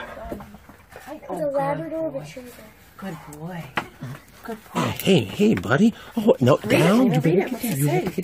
It's a Labrador oh, retriever. Good boy. Good Oh, hey, hey, buddy. Oh, no, read down. It, read it,